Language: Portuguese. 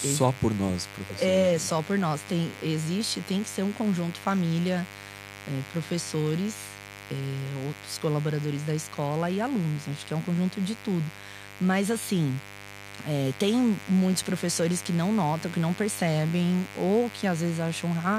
só por nós, professor. É, né? só por nós. Tem, existe, tem que ser um conjunto família, é, professores, é, outros colaboradores da escola e alunos. Acho que é um conjunto de tudo. Mas assim, é, tem muitos professores que não notam, que não percebem, ou que às vezes acham, ah,